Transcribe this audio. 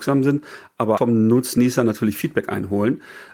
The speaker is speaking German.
wirksam sind, aber vom Nutznießer natürlich Feedback einholen.